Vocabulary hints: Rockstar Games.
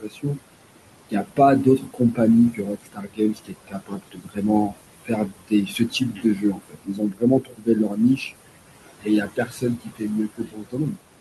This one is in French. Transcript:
l'impression qu'il n'y a pas d'autre compagnie que Rockstar Games qui est capable de vraiment faire des, ce type de jeu, en fait. Ils ont vraiment trouvé leur niche et il n'y a personne qui fait mieux que dans ce domaine.